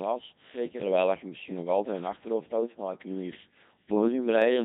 plaats. Zeker. Terwijl dat je misschien nog altijd een achterhoofd houdt van ah, ik wil hier podium rijden.